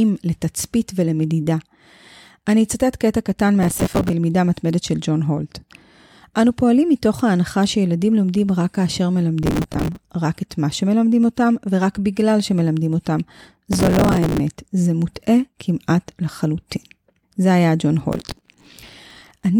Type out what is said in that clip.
לתצפית ולמדידה. אני אצטט קטע קטן מהספר בלמידה מתמדת של ג'ון הולט. אנו פועלים מתוך ההנחה שילדים לומדים רק כאשר מלמדים אותם, רק את מה שמלמדים אותם ורק בגלל שמלמדים אותם. זו לא האמת, זה מוטעה כמעט לחלוטין. זה היה ג'ון הולט. אני